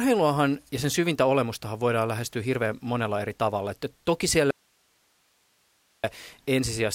urheiluahan ja sen syvintä olemustahan voidaan lähestyä hirveän monella eri tavalla. Että toki siellä ensisijaisesti,